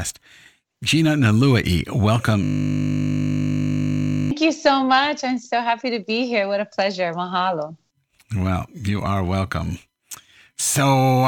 Gina Naluai, welcome Thank you so much. I'm so happy to be here. What a pleasure. Mahalo. Well, you are welcome. So